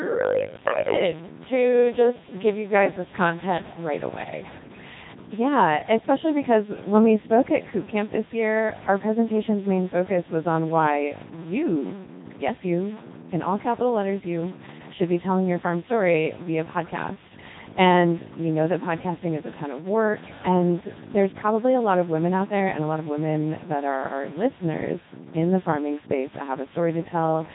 really excited to just give you guys this content right away. Yeah, especially because when we spoke at Coop Camp this year, our presentation's main focus was on why you, yes, you, in all capital letters, you, should be telling your farm story via podcast. And we know that podcasting is a ton of work. And there's probably a lot of women out there and a lot of women that are our listeners in the farming space that have a story to tell,